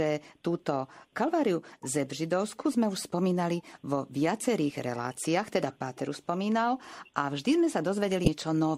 že túto kalváriu vžidovsku sme už spomínali vo viacerých reláciách, teda Páteru spomínal, a vždy sme sa dozvedeli niečo nové.